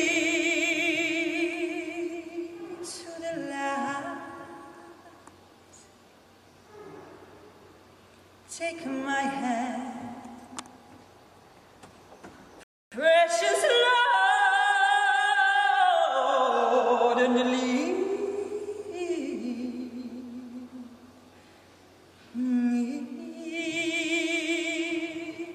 Take my hand, precious.